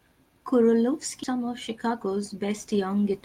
Curulewski some of Chicago's best young